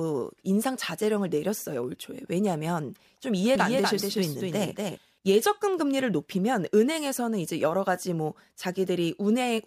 인상 자제령을 내렸어요 올 초에. 왜냐하면 좀 이해가 안 되실 수도 있는데 예적금 금리를 높이면 은행에서는 이제 여러 가지 뭐 자기들이 운행